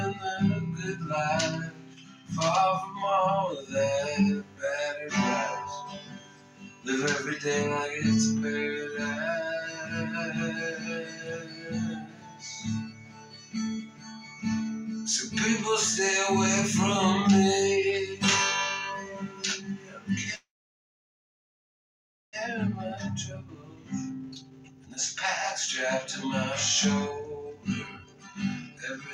living a good life. Far from all of that bad advice. Live every day like it's paradise. So people stay away from me. my shoulder ever